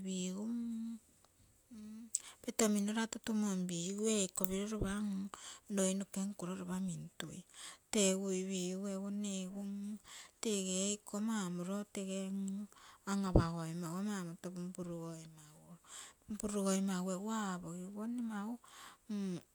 petomino lato tumonpigu eiko piro lopa loi noke nkuro lopa mintui tepuipisu mne ege tege iko mau moriro tege an-apagoimaguo; mau nomoto pumpururugoimaguo, pumpururugoimagu egu aopogiguo mne mau,